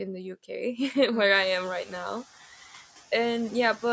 in the uk where i am right now and yeah but